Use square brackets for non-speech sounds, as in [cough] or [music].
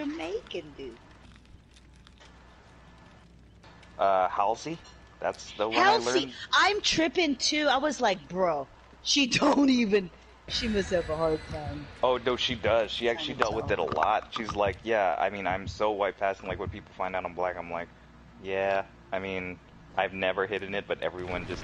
Jamaican, dude. Uh, Halsey? That's the one Halsey. I learned. I'm tripping too. I was like, bro, she [laughs] don't even. She must have a hard time. Oh no, she does. She actually dealt with it a lot. She's like, yeah. I mean, I'm so white passing. Like when people find out I'm black, I'm like, yeah. I mean, I've never hidden it, but everyone just